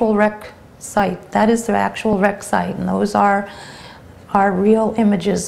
wreck site. That is the actual wreck site, and those are, are real images